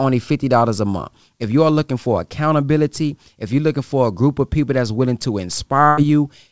only $50 a month. If you are looking for accountability, if you're looking for a group of people that's willing to inspire you,